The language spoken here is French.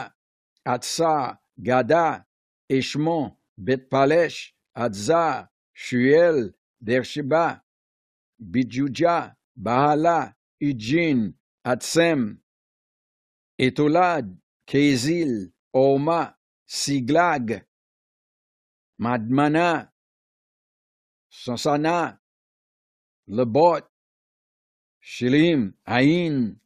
Atsa, Gada, Echman, Betpalesh, Atza, Shuel, Dersheba, Bidjudja, Bahala, Ijin, Atsem, Etolad, Kezil, Oma, Siglag, Madmana, Sosana, Lebot, Shilim, Ayin,